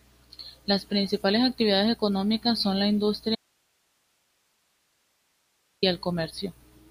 Las principales actividades económicas son la industria, y el comercio.